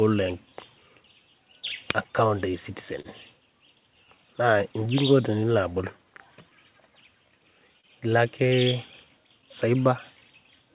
abol ee account e ezitizen naa jnji inko tenilo abol ilo ake cyber